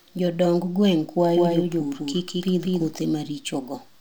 Jodong' gweng kwayo jopur kik pidh kothe maricho go.